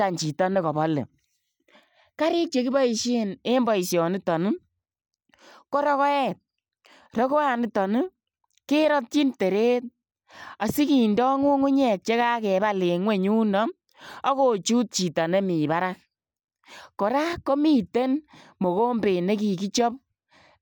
chitoo ne ka balee kariig che kibaisheen en baishaan nitoon ii ko rokoet rigoaan nitoon ii keratyiin tereet asikindaa ngungunyeek che ka kebal en yunoo ii akochuut chitoo nemii baraak kora komiteen mogombeet nekikichaap